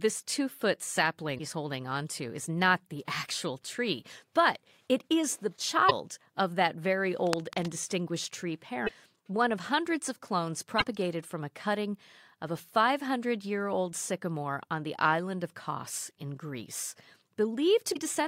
this two foot sapling he's holding onto is not the actual tree, but it is the child of that very old and distinguished tree parent, one of hundreds of clones propagated from a cutting of a 500 year old sycamore on the island of Kos in Greece, believed to descended